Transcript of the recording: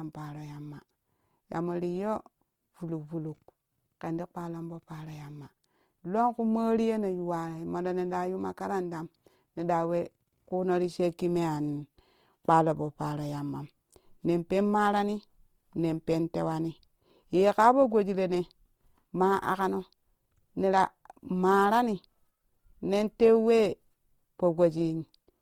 paro yamma yamo riiyo vuluk vuluk kenti palon po paro yamma lonku mori yene yuwa morane ɗa yu makarandan ne ɗa we ku no ti shekki mean kpalo popa ro yamman nen pen marani nen pen tewani ye ka po goji rene ma aƙano nera marani nen teu we po goji